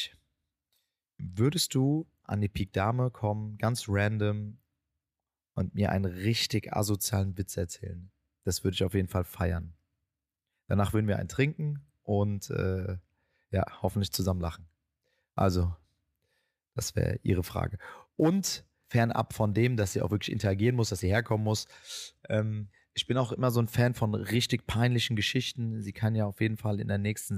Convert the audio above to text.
Würdest du an die Pik Dame kommen, ganz random, und mir einen richtig asozialen Witz erzählen? Das würde ich auf jeden Fall feiern. Danach würden wir einen trinken und äh, ja, hoffentlich zusammen lachen. Also, das wäre ihre Frage. Und fernab von dem, dass sie auch wirklich interagieren muss, dass sie herkommen muss, ähm, ich bin auch immer so ein Fan von richtig peinlichen Geschichten. Sie kann ja auf jeden Fall in der nächsten